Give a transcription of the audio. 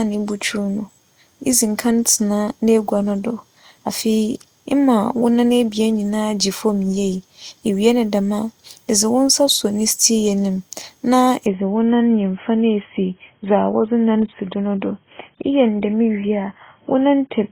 ibotwuw no, idzi nkan tsena n'egua no do. Afei, ema wo nan ebien nyinaa gye famu yie. Iwie no dɛm a, edze wo nsa suo ne steer no mu na edze wo na nyimfa no edzi dza wͻdze nan si do no do. Eyɛ no dɛm wie a, wo nan tabin